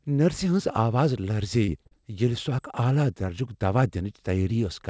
نرسہِ ہنز آواز لرزییہِ ییلہِ سو٘ اكھ اعلی درجُك دواہ دِٕنچ تیٲری